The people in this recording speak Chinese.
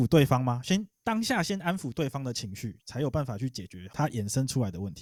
对方吗？先当下先安抚对方的情绪，才有办法去解决他衍生出来的问